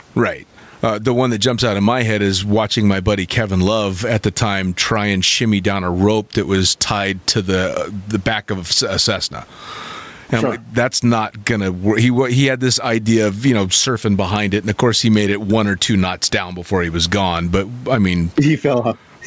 right. Uh, the one that jumps out of my head is watching my buddy Kevin Love at the time try and shimmy down a rope that was tied to the the back of a Cessna. And sure. like, that's not gonna. Work. He he had this idea of you know surfing behind it, and of course he made it one or two knots down before he was gone. But I mean, he fell off.